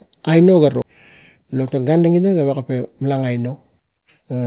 aino garo lo tang gan langina, gaveko pe ro ina